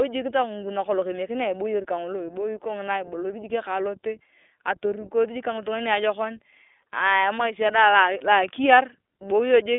jik tangu eboyor kangolo alothi jik elote kang atorikoth kangitunga elote loajokon emasha daang loa kiya iboyo jik